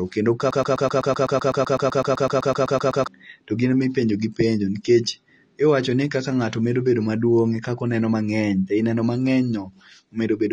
kendo ka to gin ema ipenjogi penjo nikech iwacho ni kaka ng'ato medo bedo maduong' ekaka oneno mang'eny. Be eneno mang'eny no imedo bedo